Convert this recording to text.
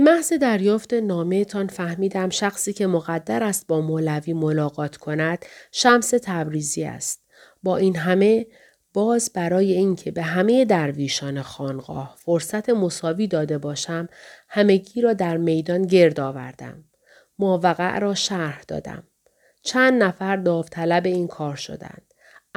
محض دریافت نامه فهمیدم شخصی که مقدر است با مولوی ملاقات کند شمس تبریزی است. با این همه باز برای اینکه به همه درویشان خانقاه فرصت مساوی داده باشم همگی را در میدان گرد آوردم. ماوقع را شرح دادم. چند نفر داوطلب این کار شدند.